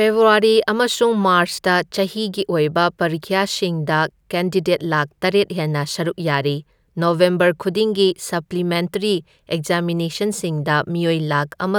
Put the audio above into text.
February ꯑꯃꯁꯨꯡ ꯃꯥꯔ꯭ꯆꯇ ꯆꯍꯤꯒꯤ ꯑꯣꯏꯕ ꯄꯔꯤꯈ꯭ꯌꯥꯁꯤꯡꯗ ꯀꯦꯟꯗꯤꯗꯦꯠ ꯂꯥꯛ ꯇꯔꯦꯠ ꯍꯦꯟꯅ ꯁꯔꯨꯛ ꯌꯥꯔꯤ ꯅꯕꯦꯝꯕꯔ ꯈꯨꯗꯤꯡꯒꯤ ꯁꯄ꯭ꯂꯤꯃꯦꯟꯇꯔꯤ ꯑꯦꯛꯖꯥꯃꯤꯅꯦꯁꯟꯁꯤꯡꯗ ꯃꯤꯑꯣꯏ ꯂꯥꯛ